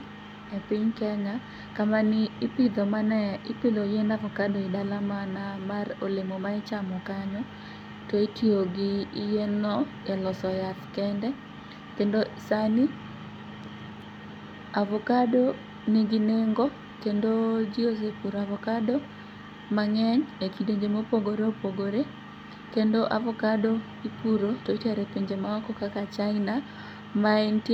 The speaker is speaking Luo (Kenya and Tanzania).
e piny Kenya kamaniipidho mane, ipidho yiend avokado e dalani mana mar olemo maichamo kanyo to itiyogi yienno e loso yath kende. Kendo sani avokado nigi nengo kendo jii osepuro avokado mang'eny e kidenje mopogore opogore kendo avokado ipuro to itere pinje maoko kaka China maentiere